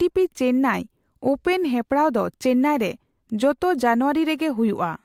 ATP Chennai open ᱦᱮᱯᱲᱟᱣ ᱫᱚ ᱪᱮᱱᱱᱟᱭ ᱨᱮ ᱡᱚᱛᱚ ᱡᱟᱱᱩᱣᱟᱹᱨᱤ ᱨᱮᱜᱮ ᱦᱩᱭᱩᱜᱼᱟ ᱾